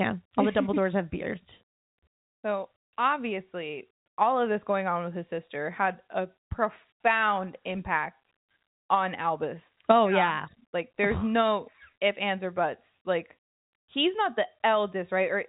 Yeah, all the Dumbledores have beards. So obviously, all of this going on with his sister had a profound impact on Albus. Oh um, yeah. Like there's no if ands or buts. Like he's not the eldest, right? Or